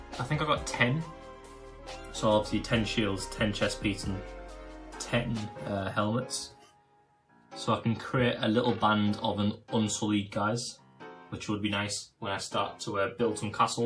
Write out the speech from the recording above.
I think I got 10. So obviously 10 shields, 10 chest pieces, and 10 uh, helmets. So I can create a little band of an unsullied guys which would be nice when I start to uh, build some castles.